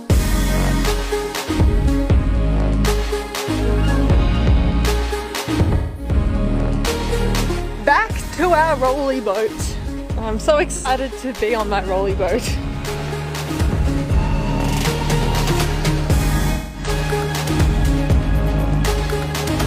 Back to our rolly boat. I'm so excited to be on that rolly boat.